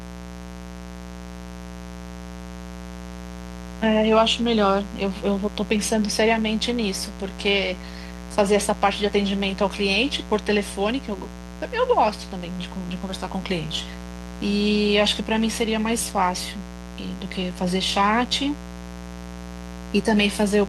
É, eu acho melhor. Eu, eu vou- tô pensando seriamente nisso, porque fazer essa parte de atendimento ao cliente por telefone, que eu, go- eu gosto também de, con- de conversar com o cliente. E acho que para mim seria mais fácil e- do que fazer chat e também fazer o